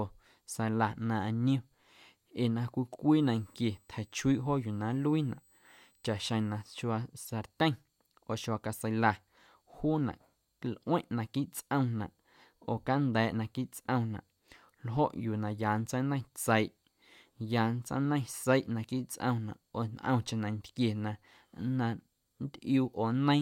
ncjo sala ꞌnaaⁿꞌaⁿ niom ee na cwii cwii nanquie tjachuiiꞌ joo yuu na nluiinaꞌ chaꞌxjeⁿ na xuaa sartyeⁿ oo xuaa caseila juunaꞌ nꞌueⁿꞌ naquiiꞌ tsꞌomnaꞌ oo canda̱a̱ꞌ naquiiꞌ tsꞌomnaꞌ ljoꞌ yuu na ya nntseineiⁿ tseiꞌ, ya nntseineiⁿ seiꞌ naquiiꞌ tsꞌomnaꞌ oo ntꞌomcheⁿ nantquie na na nntꞌiuu oo nneiiⁿnaꞌ